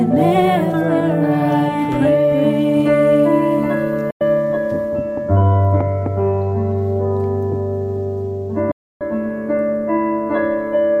whenever I pray.